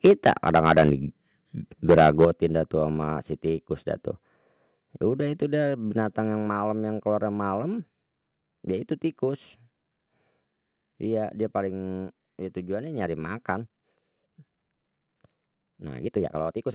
kita, kadang kadang di geragotin dah tu ama sitikus dah tu ya udah itu dah binatang yang malam yang keluarnya malam dia itu tikus, iya dia paling tujuannya nyari makan, nah gitu ya kalau tikus mah ya kalau